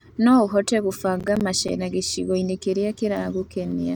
No tũhote kũbanga gũceera gĩcigo-inĩ kĩria kĩragũkenia.